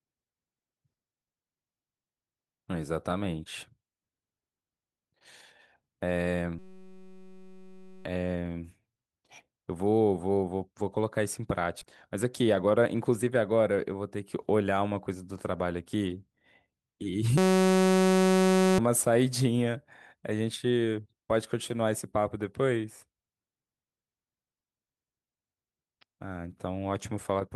Não, exatamente. É, é, Eu vou, vou, vou, vou colocar isso em prática. Mas aqui, agora, inclusive agora, eu vou ter que olhar uma coisa do trabalho aqui e uma saidinha. A gente pode continuar esse papo depois? Ah, então ótimo falar